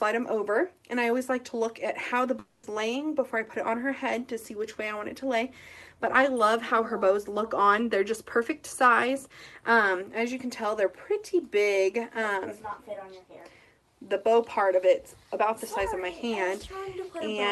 slide them over. And I always like to look at how the laying before I put it on her head to see which way I want it to lay. But I love how her bows look on. They're just perfect size. Um, as you can tell, they're pretty big. Um, the bow part of it's about the Sorry, size of my hand and